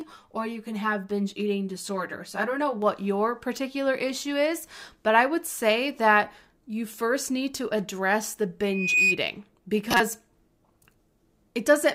or you can have binge eating disorder. So I don't know what your particular issue is, but I would say that you first need to address the binge eating because it doesn't